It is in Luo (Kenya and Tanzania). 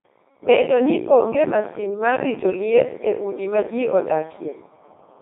Bedo ni onge masin mar rito liet e udi ma ji odakie.